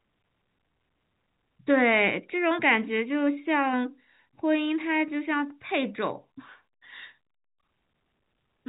对，这种感觉就像婚姻，它就像配种，